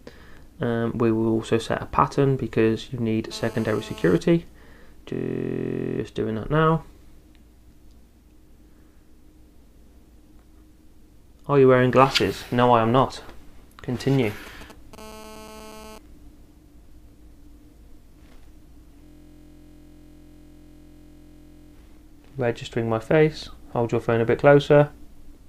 Um, we will also set a pattern because you need secondary security. Just doing that now. Are you wearing glasses? No, I am not. Continue. Registering my face. Hold your phone a bit closer.